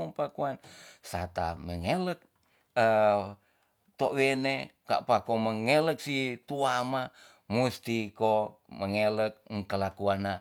mo pakua. sa ta mengelek tua wene ka pa ko mengelek si tuama, musti mo mengelek um kelakuana